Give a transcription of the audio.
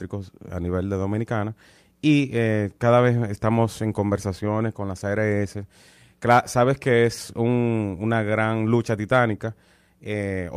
a nivel de Dominicana, y eh, cada vez estamos en conversaciones con las ARS. sabes que es una gran lucha titánica, eh,